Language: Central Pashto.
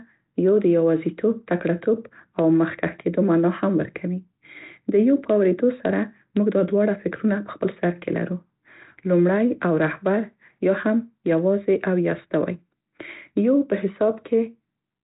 یو د یوازیتوب، تکړه توب او مخکښ کیدو معنا هم ورکوي. د یو په اوریدو سره موږ دا دواړه فکرونه په سر کې لرو. لومړی او رهبر او یا هم یوازې او یستوی. یو به حساب کې